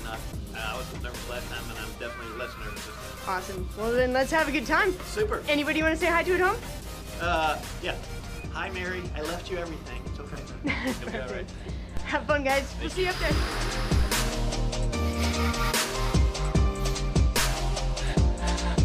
Not. Uh, I was nervous last time, and I'm definitely less nervous this time. Awesome. Well, then let's have a good time. Super. Anybody you want to say hi to at home? Uh, yeah. Hi, Mary. I left you everything. It's okay. Have fun, guys. we'll see you up there.